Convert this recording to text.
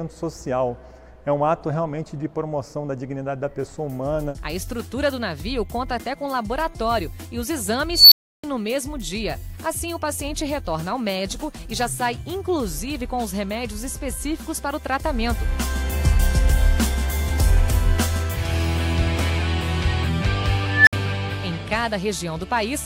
social é um ato realmente de promoção da dignidade da pessoa humana. A estrutura do navio conta até com laboratório e os exames no mesmo dia. Assim, o paciente retorna ao médico e já sai, inclusive, com os remédios específicos para o tratamento. cada região do país,